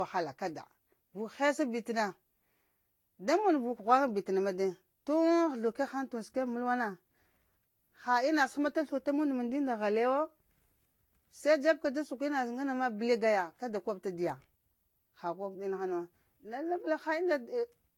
t'wahala kada, vuk hesa bit'na da mon vuk ghwaŋa bit na ma de, tun huzlu kegh ghaŋ t’ und səkweb məlwana. Ha ina zə həma t'sluta mud məŋ unda halayawo, se dzeb ka da suk ina zə ŋgana ma bliga, ya kad koɓ ta diya ha koɓ t’ na hana wu la labla ha inda,